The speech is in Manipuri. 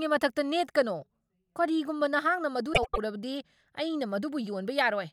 ꯃꯊꯛꯇ ꯅꯦꯠꯀꯅꯣ! ꯀꯔꯤꯒꯨꯝꯕ ꯅꯍꯥꯛꯅ ꯃꯗꯨ ꯇꯧꯔꯕꯗꯤ ꯑꯩꯅ ꯃꯗꯨꯕꯨ ꯌꯣꯟꯕ ꯌꯥꯔꯣꯏ!